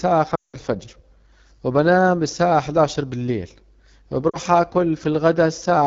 الساعة خمسة الفجر وبنام الساعة احداشر بالليل وبروح اكل في الغدا الساعة